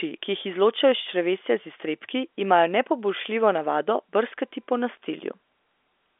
ki jih izločajo iz črevesja z iztrebki, imajo nepoboljšljivo navado brskati po nastilju.